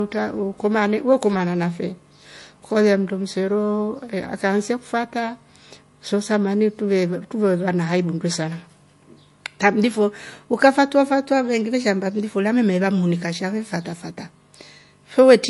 uta ukubame wekomana nafe kolioa ndumseroo ehh akanaza kufata sosamani tule vo tuvozwa na haibu nduwe sana, tablivo uka fatwafatwa vengi vishamba vilifurame mera muni ka shame fatafata fewetishia